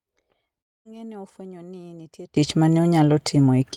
Bang'e ne ofwenyo ni ne nitie tich ma ne onyalo timo e kindeno.